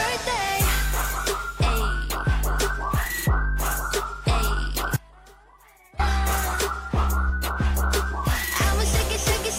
birthday.